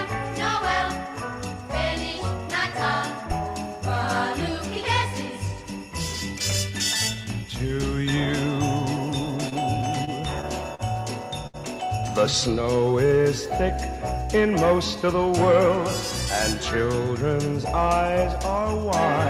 Noel, Feliz Natal, Baluki To you. The snow is thick in most of the world, and children's eyes are wide